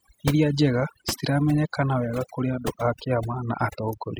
Iria njega, citiramenyekana wega kurĩ andũ a kiama na atongoria.